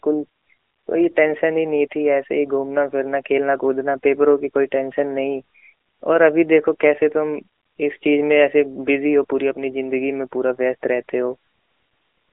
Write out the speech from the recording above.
बिल्कुल कोई टेंशन ही नहीं थी ऐसे ही घूमना फिरना खेलना कूदना पेपरों की कोई टेंशन नहीं और अभी देखो कैसे तुम इस चीज में ऐसे बिजी हो पूरी अपनी जिंदगी में पूरा व्यस्त रहते हो